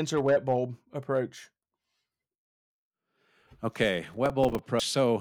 wet bulb approach. Okay, wet bulb approach. So